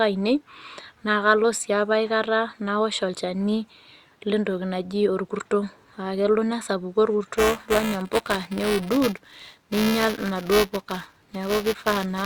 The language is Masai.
ainiei nakalo apa aikata naosh olchani lentoki naji orkurto, akelo nesapuku orkurto nenya mpuka neuduud ninyal naduo puka, neaku kifaa na